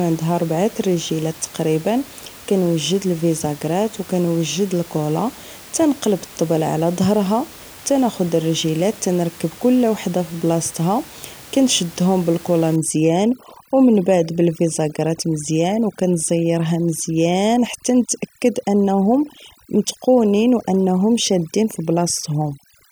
عندها ربعات رجيلات تقريبا كنوجد كرات ونوجد الكولا تنقلب الطبل على ظهرها تا ناخد رجيلات نركب كل وحدة في بلاصتها كنشدو بالكولا مزيان ومن بعد بالفيزاكرات مزيان او كنزيها مزيان حتى نتاكد انهم متقون وانهم شادين في بلاصتهم